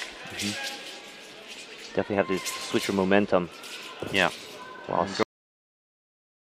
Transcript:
Mm -hmm. Definitely have to switch your momentum. Yeah. Wow. Go